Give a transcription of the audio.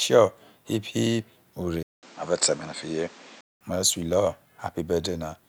shouthip hore mave ta eme na fetile mare so ale happy birth day na